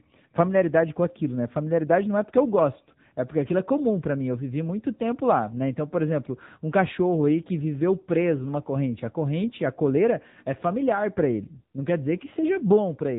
Familiaridade com aquilo, né? Familiaridade não é porque eu gosto. É porque aquilo é comum para mim. Eu vivi muito tempo lá, né? Então, por exemplo, um cachorro aí que viveu preso numa corrente, a corrente, a coleira é familiar para ele. Não quer dizer que seja bom para ele,